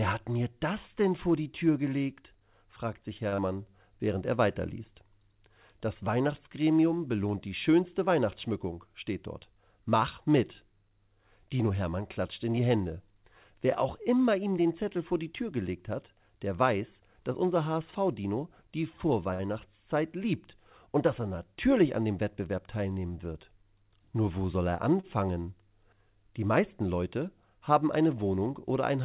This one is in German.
Wer hat mir das denn vor die Tür gelegt? fragt sich Hermann, während er weiterliest. Das Weihnachtsgremium belohnt die schönste Weihnachtsschmückung, steht dort. Mach mit! Dino Hermann klatscht in die Hände. Wer auch immer ihm den Zettel vor die Tür gelegt hat, der weiß, dass unser HSV-Dino die Vorweihnachtszeit liebt und dass er natürlich an dem Wettbewerb teilnehmen wird. Nur wo soll er anfangen? Die meisten Leute haben eine Wohnung oder ein